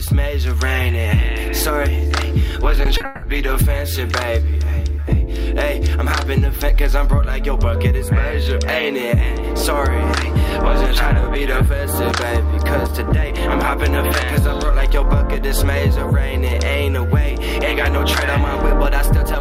it's major raining. Sorry, wasn't trying to be defensive, baby. Hey, I'm hopping the fence cause I'm broke like your bucket, it's major, ain't it? Sorry, wasn't trying to be defensive, baby. Cause today, I'm hopping the fence your bucket, this maze of rain, it ain't a way. Ain't got no tread on my whip, but I still tell